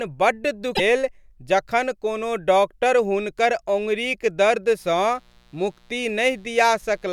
बड्ड दुख भेल जखन कोनो डाक्टर हुनकर अँगुरीक दर्दसँ मुक्ति नहि दिया सकलाह।